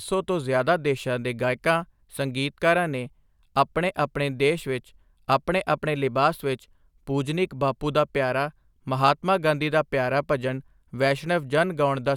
ਸੌ ਤੋਂ ਜ਼ਿਆਦਾ ਦੇਸ਼ਾਂ ਦੇ ਗਾਇਕਾਂ, ਸੰਗੀਤਕਾਰਾਂ ਨੇ ਆਪਣੇ ਆਪਣੇ ਦੇਸ਼ ਵਿੱਚ ਆਪਣੇ ਆਪਣੇ ਲਿਬਾਸ ਵਿੱਚ ਪੂਜਨੀਕ ਬਾਪੂ ਦਾ ਪਿਆਰਾ, ਮਹਾਤਮਾ ਗਾਂਧੀ ਦਾ ਪਿਆਰਾ ਭਜਨ ਵੈਸ਼ਣਵ ਜਨ ਗਾਉਣ ਦਾ